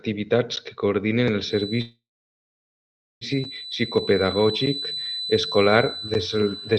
activitats que coordinen el servici psicopedagògic escolar de sector i la Inspecció Educativa.